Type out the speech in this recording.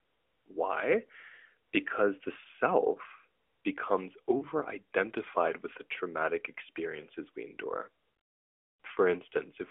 Why? Because the self becomes over identified with the traumatic experiences we endure. For instance, if